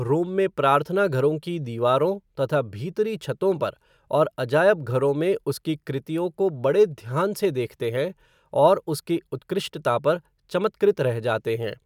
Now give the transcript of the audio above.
रोम में प्रार्थना घरों की दीवारों, तथा भीतरी छतों पर, और अजायब घरों में उसकी कृतियो को बड़े ध्यान से देखते हैं, और उसकी उत्कृष्टता पर, चमत्कृत रह जाते हैं